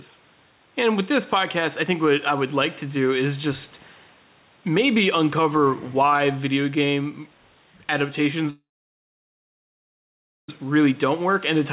And with this podcast, I think what I would like to do is just maybe uncover why video game adaptations really don't work and the